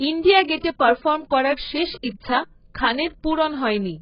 India গেটে perform করার শেষ ইচ্ছা খানের পূরণ হয়নি।